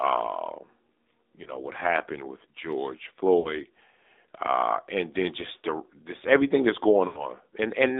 uh, you know, what happened with George Floyd. Uh, and then just the, this everything that's going on, and and